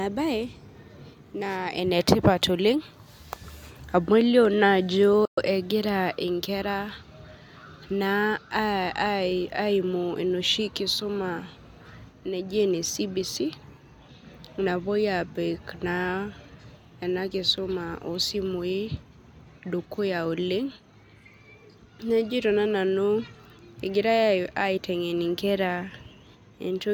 enabaye naa enetipat oleng' amu elio naajoo egira inkera naa [aah ai] aimu noshi kisuma naji ene CBC napuoi apik naa ena kisuma osimui dukuya oleng'. Neaku ajoito naa nanu egirai aiteng'en entoki